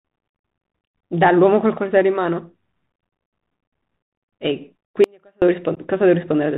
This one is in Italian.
dall'uomo col coltello in mano. E quindi devo, rispon- cosa devo rispondere